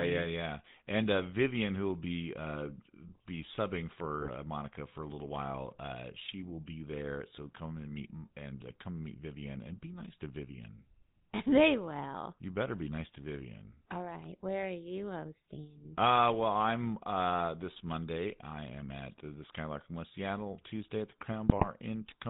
yeah, yeah. And uh, Vivian, who will be uh, be subbing for uh, Monika for a little while, uh, she will be there. So come and meet and uh, come meet Vivian and be nice to Vivian. they will. You better be nice to Vivian. All right. Where are you Osteen? Uh, well, I'm uh, this Monday. I am at the Skylark in West Seattle. Tuesday at the Crown Bar in Tacoma.